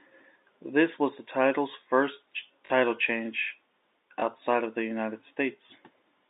This was the title's first title change outside of the United States.